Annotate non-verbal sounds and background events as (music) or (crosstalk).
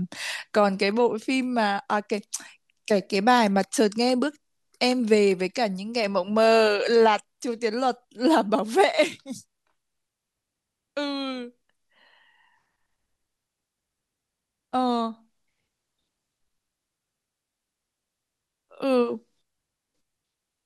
Còn cái bộ phim mà à cái cái cái bài mà chợt nghe bước em về với cả những ngày mộng mơ là Chu Tiến Luật là bảo vệ. (laughs) Ừ, ờ, ừ,